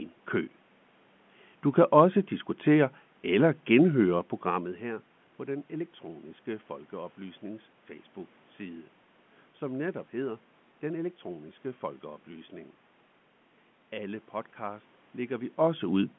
en kø. Du kan også diskutere eller genhøre programmet her på den elektroniske folkeoplysnings Facebook-side, som netop hedder Den elektroniske folkeoplysning. Alle podcast lægger vi også ud